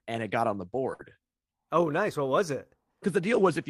and it got on the board. Oh, nice. What was it? Because the deal was if you